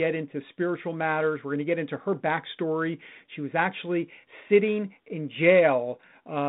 get into spiritual matters. We're going to get into her backstory. She was actually sitting in jail, uh,